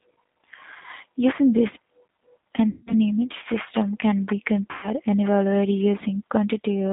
Using this anonymity systems can be compared and evaluated using a quantitatively